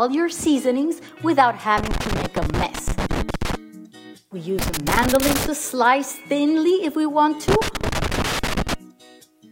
your seasonings without having to make a mess. We use a mandolin to slice thinly if we want to.